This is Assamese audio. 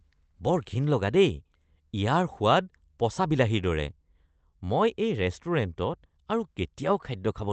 বৰ ঘিণ লগা দেই! ইয়াৰ সোৱাদ পচা বিলাহীৰ দৰে, মই এই ৰেষ্টুৰেণ্টত আৰু কেতিয়াও খাদ্য খাব